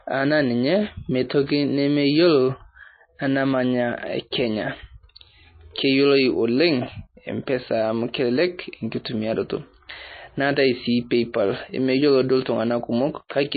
naa ninye mme tii toki nemeyiolo namanya Kenya. Keyioloi oleng m-pesa amu kelelek enkitumiyaroto. Neetae sii paypal emeyiolo doi iltung`anak kumok amu